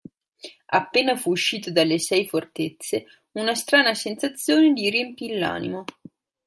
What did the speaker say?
Appena fu uscito dalle Sei Fortezze, una strana sensazione gli riempì l'animo.